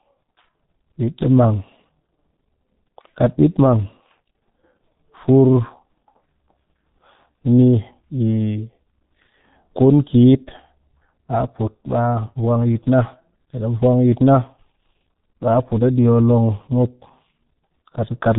kat bitman fur ni yi kun kit, ɓa a put ɓe vwang yit na, kat vwang yit na ba a put a dyo long mop kat a kat